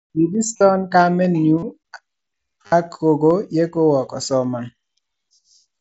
Kibiston kamenyu ak gogoe ya kuwo kosoman